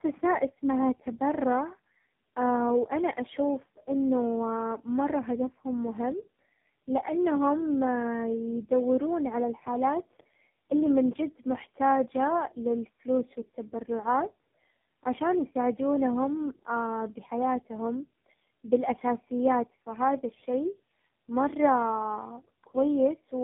اسمها تبرع، وانا اشوف انه مرة هدفهم مهم، لانهم يدورون على الحالات اللي من جد محتاجة للفلوس والتبرعات، عشان يساعدوهم بحياتهم، بالاساسيات، فهذا الشي مرة كويس